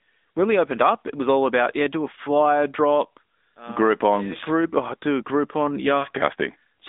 when we opened up, it was all about, yeah, do a flyer drop, um, Groupon's. Yeah, group, oh, a Groupon, yeah. Disgusting.